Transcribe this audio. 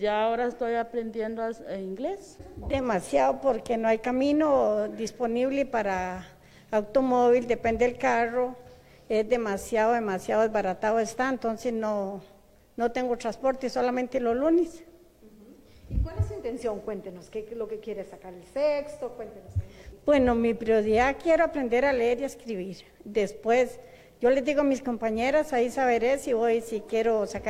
ya ahora estoy aprendiendo eh, inglés. Demasiado porque no hay camino disponible para automóvil, depende del carro, es demasiado, demasiado desbaratado está, entonces no, no tengo transporte, solamente los lunes. ¿Y cuál es su intención? Cuéntenos, ¿qué es lo que quiere sacar el sexto? Cuéntenos. Bueno, mi prioridad quiero aprender a leer y a escribir. Después, yo les digo a mis compañeras, ahí saberé si voy, si quiero sacar